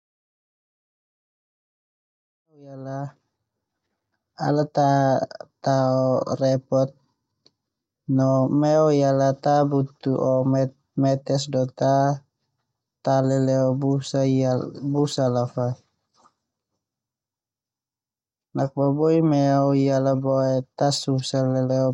a meo karna meo ia la ta bikin repot no meo ia ta butuh o metw do ta lelelo busa la fa. Boema nakboboi meo la boe ta